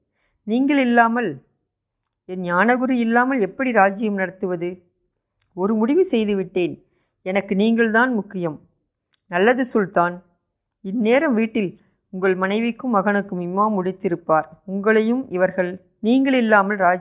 நீங்கள் இல்லாமல் என் ஞானகுரு இல்லாமல் எப்படி ராஜ்யம் நடத்துவது ஒரு முடிவு செய்துவிட்டேன் எனக்கு நீங்கள்தான் முக்கியம் நல்லது சுல்தான் இந்நேரம் வீட்டில் உங்கள் மனைவிக்கும் மகனுக்கும் இம்மா முடித்திருப்பார் உங்களையும் இவர்கள் நீங்கள் இல்லாமல்